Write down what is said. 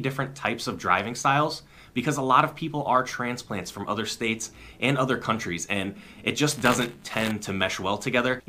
different types of driving styles because a lot of people are transplants from other states and other countries, and it just doesn't tend to mesh well together.